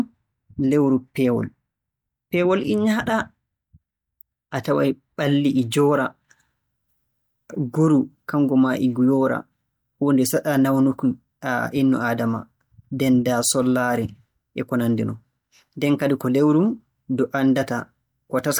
lewru peewol, peewol e nyaaɗa, a taway ɓalli e njoora, nguru kanngu maa e ngu yoora, huunde saɗaa nawnuki innu aadama, nden ndaa sollaare, e ko nanndi non. Nden kadi ko lewru ndu anndataa ko